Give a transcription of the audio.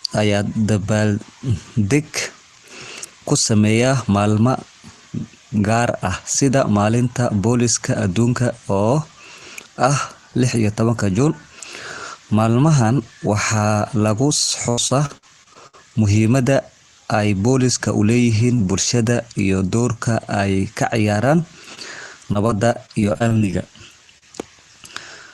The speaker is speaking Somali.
ayaa dabaalded ku sameeya maalmaha gaarka ah sida maalinta booliska aduunka, oo ah 16-ka Juun. Maalmahan waxaa lagu xusaa muhiimadda ay boolisku u leeyihiin bulshada, iyo doorka ay ka ciyaaraan nabadda iyo amniga.